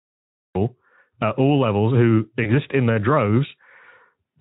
people at all levels who exist in their droves